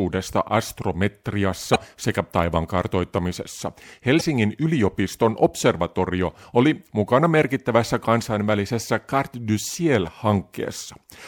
osuudesta astrometriassa sekä taivaan kartoittamisessa. Helsingin yliopiston observatorio oli mukana merkittävässä kansainvälisessä Carte du Ciel-hankkeessa.